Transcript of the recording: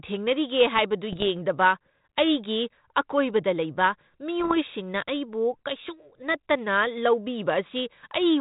ꯊꯦꯡꯅꯔꯤꯒꯦ ꯍꯥꯏꯕꯗꯨ ꯌꯦꯡꯗꯕ ꯑꯩꯒꯤ ꯑꯀꯣꯏꯕꯗ ꯂꯩꯕ ꯃꯤꯑꯣꯏꯁꯤꯡꯅ ꯑꯩꯕꯨ ꯀꯩꯁꯨ ꯅꯠꯇꯅ ꯂꯧꯕꯤꯕ ꯑꯁꯤ ꯑꯩ